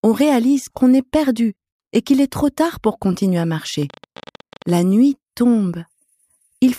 On réalise qu'on est perdu et qu'il est trop tard pour continuer à marcher. La nuit tombe. Il